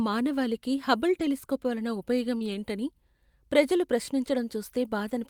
మానవాళికి Hubble telescope వలన ఉపయోగం ఏంటని ప్రజలు ప్రశ్నించడం చూస్తే